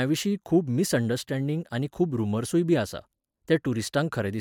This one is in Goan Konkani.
गोंयाविशीं खूब मिसअंडरस्टॅडिंग आनी खूब रुमर्सूयबी आसात, ते ट्युरिस्टांक खरे